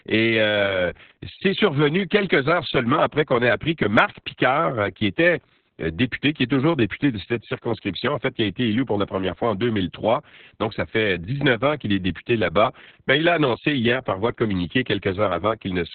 Et c'est survenu quelques heures seulement après qu'on ait appris que Marc Picard, qui était euh, député, qui est toujours député de cette circonscription. En fait, il a été élu pour la première fois en 2003, donc ça fait 19 euh, ans qu'il est député là-bas. Mais ben, il a annoncé hier par voie de communiqué, quelques heures avant, qu'il ne